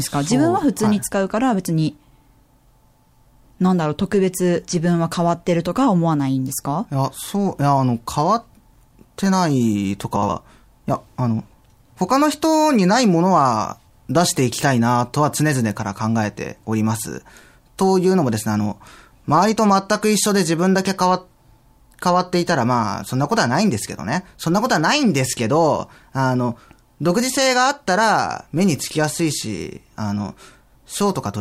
すか自分は普通に使うから別になんだろう特別自分は変わってるとか思わないんですかいやそういやあの変わってないとかはいやあの他の人にないものは出していきたいなとは常々から考えております。というのもですねあの周りと全く一緒で自分だけ変わって変わっていたらまあそんなことはないんですけどねそんなことはないんですけどあの独自性があったら目につきやすいしあの賞とか取